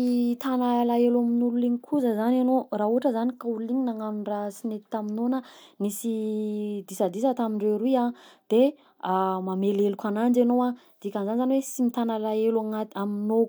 hitana alahelo amin'olona igny kosa zany anao raha ohatra zany ka olona igny nagnano raha sy nety taminao na nisy disadisa tamindreo roa de mamela heloka ananjy anao dikan'izany zany hoe, sy mitana alahelo agnat- aminao